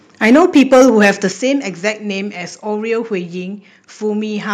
I know people who have the same exact name as Ore Huiying Foo Mee